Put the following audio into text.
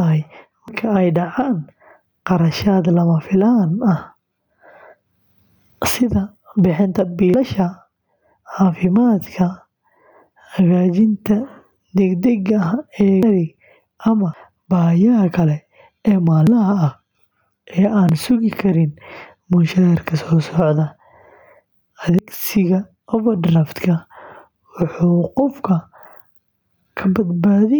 marka ay dhacaan kharashaad lama filaan ah sida bixinta biilasha caafimaadka, hagaajinta degdegga ah ee gaari, ama baahiyaha kale ee maalinlaha ah ee aan sugi karin mushaharka soo socda. Adeegsiga overdraft-ka wuxuu qofka ka badbaadin